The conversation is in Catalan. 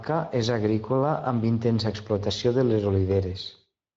és agrícola amb intensa explotació de les oliveres.